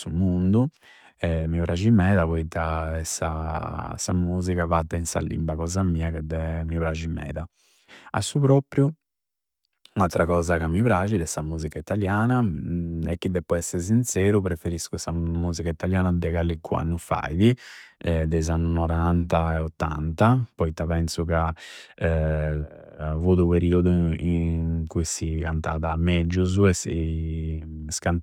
su mundu. Mi prasci meda poitta sa musica fatta in sa limba cosa mia mi prasci meda. A su proppriu, u attra cosa ca prasci è sa musica italiana, e chi deppu esse sinzeru preferiscu sa muscia italiana de callincu annu faidi, de is annu norante e ottanta, poitta penzu ca fudi unu periudu in cui si cantanda meggiusu e is